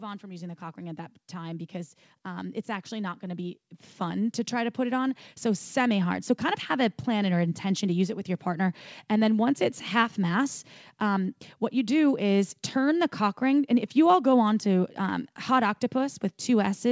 on from using the cock ring at that time because um, it's actually not going to be fun to try to put it on. So semi hard. So kind of have a plan and or intention to use it with your partner. And then once it's half mass, um, what you do is turn the cock ring. And if you all go on to um, hot octopuss with two